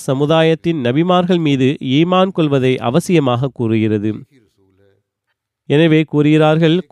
சமுதாயத்தின் நபிமார்கள் மீது ஈமான் கொள்வதை அவசியமாக கூறுகிறது எனவே கூறுகிறார்கள்